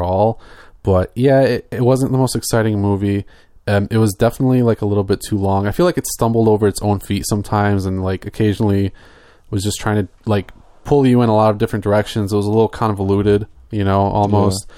overall, but yeah, it, it wasn't the most exciting movie. Um, it was definitely like a little bit too long. I feel like it stumbled over its own feet sometimes, and like occasionally was just trying to like pull you in a lot of different directions. It was a little convoluted, you know, almost. Yeah.